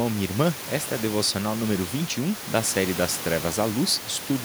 minha irmã. Esta é a devocional número 21 da série Das Trevas à Luz, estudos